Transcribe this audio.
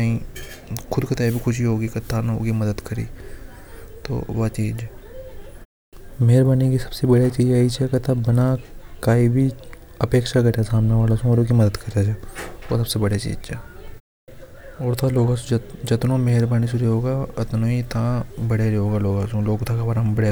कूद भी खुशी मिलेगी कि थाने यूकी मदद की। दुनिया की सबसे बढ़िया चीज या ही हे कि था बिना किसी अपेक्षा के सामने वाला ख मदद कर रिया च ओर। था लोग सु जाती मेहरबानी से रेवेगा वो उतनी ही बढ़िया होगा।